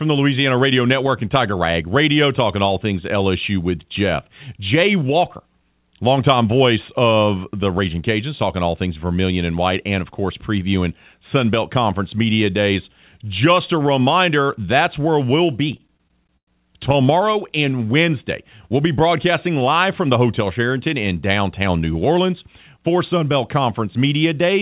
from the Louisiana Radio Network and Tiger Rag Radio talking all things LSU with Jeff. Jay Walker, longtime voice of the Ragin' Cajuns, talking all things vermilion and white, and of course, previewing Sunbelt Conference Media Days. Just a reminder that's where we'll be tomorrow and Wednesday. We'll be broadcasting live from the Hotel Sheraton in downtown New Orleans for Sunbelt Conference Media Days.